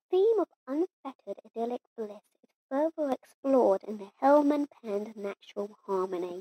theme of unfettered idyllic bliss is further explored in the Hillman-penned "Natural Harmony".